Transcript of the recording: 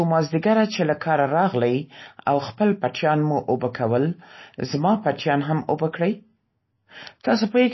مازدیګره چې له کاره راغلئ او خپل پټیان مو اوبه کول، زما پټیان هم اوبه کړئ؟ تاسو پوهېږئ